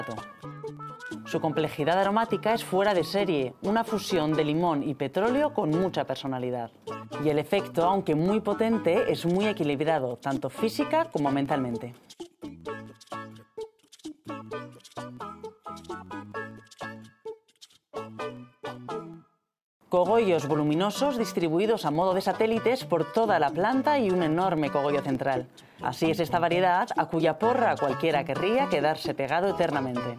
Su complejidad aromática es fuera de serie, una fusión de limón y petróleo con mucha personalidad. Y el efecto, aunque muy potente, es muy equilibrado, tanto física como mentalmente cogollos voluminosos distribuidos a modo de satélites por toda la planta y un enorme cogollo central. Así es esta variedad a cuya porra cualquiera querría quedarse pegado eternamente.